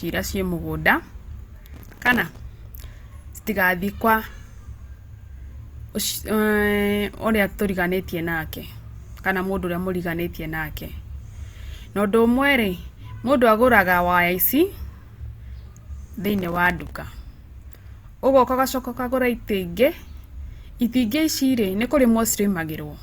cirĩa ci mũgũnda kana citigathii kwa[uhh] ũrĩa tũriganĩtie nake kana mũndũ ũrĩa mũriganĩtie nake, na ũndũ ũmwe rĩ mũndũ agũraga waya ici thĩinĩ wa nduka, ũgoka ũgacoka ũkagũra ĩkĩngĩ, ĩkĩngĩ ici rĩ nĩ kũrĩmwa cirimagĩrwo,